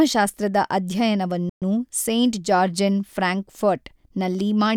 ಧರ್ಮಶಾಸ್ತ್ರದ ಅದ್ಯಯನವನ್ನು Saint Georgen Frankfurt ನಲ್ಲಿ